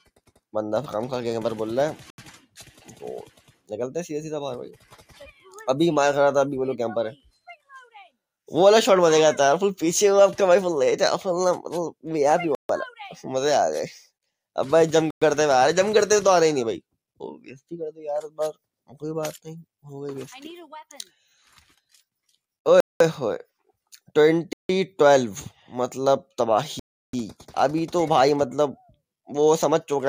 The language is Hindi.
बंदा काम खा के पर बोल रहा है तो निकलते हैं सीधे सीधा बाहर भाई अभी मार खा रहा था अभी बोलो लोग पर है वो वाला शॉट मजेगा था फुल पीछे हुआ आपका तो भाई फुल लेट है फुल मतलब आप ही वाला मजे आ गए अब भाई जम करते हुए आ रहे जम करते तो आ रहे नहीं भाई ओ बेस्ती कर दो यार इस बार कोई बात नहीं हो गई बेस्ती ओए होए 2012 मतलब तबाही अभी तो भाई मतलब वो समझ चुका